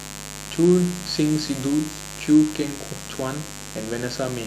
Choor Singh Sidhu Chew Kheng Chuan and Vanessa Mae